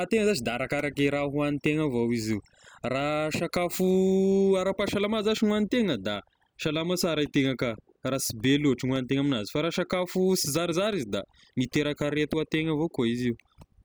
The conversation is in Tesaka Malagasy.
zashy da arakaraky raha hohan'ny tegna avao izy io, raha sakafo ara-pahasalama zashy ny hohanitegna da salama sara e tegna ka, fa raha sy be loatra ny hohanitegna aminazy, fa raha sakafo sy zarizary izy da miteraka arety hoa tegna avao koa azy io.